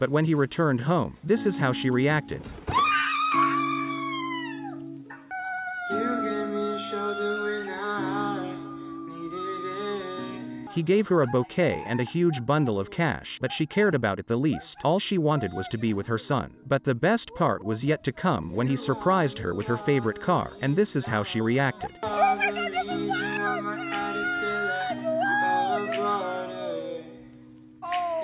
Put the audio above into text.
but when he returned home, this is how she reacted. He gave her a bouquet and a huge bundle of cash, but she cared about it the least. All she wanted was to be with her son. But the best part was yet to come when he surprised her with her favorite car, and this is how she reacted.